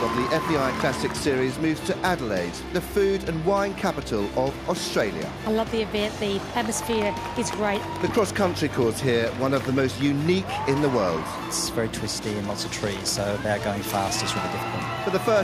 of the FEI Classic Series moves to Adelaide, the food and wine capital of Australia. I love the event, the atmosphere is great. The cross country course here, one of the most unique in the world. It's very twisty and lots of trees, so about going fast is really difficult. For the first